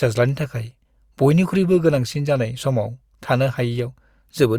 फिसाज्लानि थाखाय बयनिख्रुइबो गोनांसिन जानाय समाव थानो हायैआव जोबोद